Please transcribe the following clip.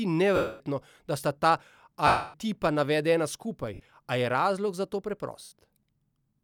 neverjetno, da sta ta arhetipa navedena skupaj, a je razlog za to preprost.